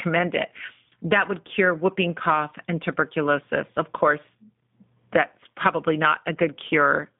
recommend it. That would cure whooping cough and tuberculosis. Of course, that's probably not a good cure